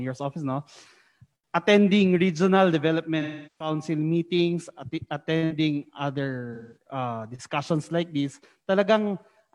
mayor's office, no? attending regional development council meetings, at attending other uh, discussions like this, talagang